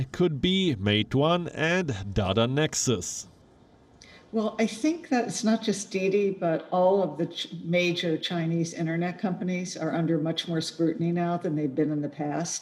could be Meituan and Dada Nexus. Well, I think that it's not just Didi, but all of the ch- major Chinese internet companies are under much more scrutiny now than they've been in the past.